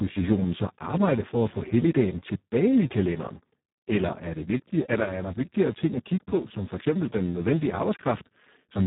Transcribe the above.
oppositionen så arbejde for at få helligdagen tilbage i kalenderen. Eller er, det vigtige, er, der, er der vigtigere ting at kigge på, som for eksempel den nødvendige arbejdskraft, som